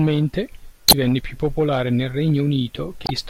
divenne più popolare nel Regno Unito che